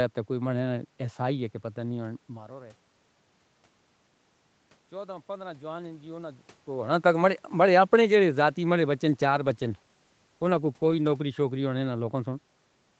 تو کوئی ایسا ہی ہے کہ پتہ نہیں ہے۔ مارو رے۔ چودا پندرا جوان زندگی کو۔ ہاں، تک اپنی ذات میں بچن۔ چار بچن نہ کوئی نوکری شوکری ہووے نہ لوکیشن۔